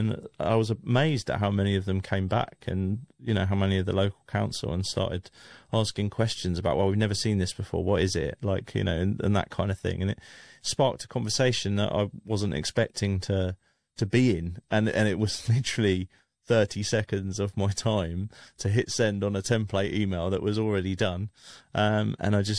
then I was amazed at how many of them came back, and you know how many of the local council and started asking questions about, well, we've never seen this before. What is it like, you know, and, and that kind of thing, and it sparked a conversation that I wasn't expecting to to be in, and and it was literally 30 seconds of my time to hit send on a template email that was already done. Um, and I just